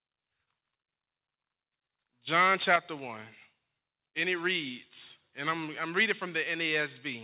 John chapter 1, and it reads, and I'm, I'm reading from the NASB.